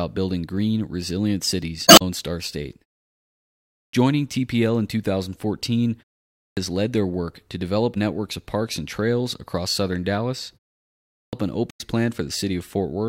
building green, resilient cities Lone Star State. joining TPL in 2014, has led their work to develop networks of parks and trails across southern Dallas, develop an open plan for the city of Fort Worth,